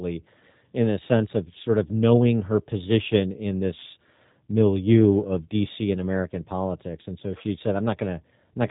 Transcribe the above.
in the sense of sort of knowing her position in this milieu of D.C. and American politics. And so she said, "I'm not gonna, I'm not